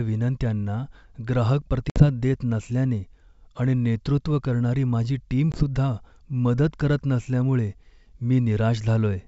विनंत्यांना ग्राहक प्रतिसाद देत नसल्याने आणि नेतृत्व करणारी माझी टीमसुद्धा मदत करत नसल्यामुळे मी निराश झालोय.